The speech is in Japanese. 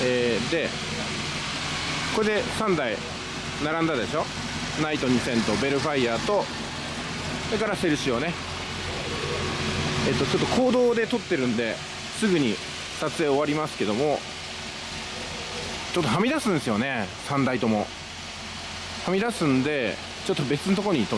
えー、でこれで3台並んだでしょナイト2000とベルファイアとそれからセルシオねえっとちょっと行動で撮ってるんですぐに撮影終わりますけどもちょっとはみ出すんですよね3台ともはみ出すんでちょっと別のとこに止